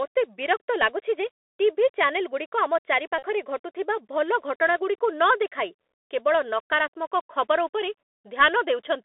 ମୋତେ ବିରକ୍ତ ଲାଗୁଛି ଯେ ଟିଭି ଚ୍ୟାନେଲ୍‌ଗୁଡ଼ିକ ଆମ ଚାରିପାଖରେ ଘଟୁଥିବା ଭଲ ଘଟଣାଗୁଡ଼ିକୁ ନ ଦେଖାଇ କେବଳ ନକାରାତ୍ମକ ଖବର ଉପରେ ଧ୍ୟାନ ଦେଉଛନ୍ତି!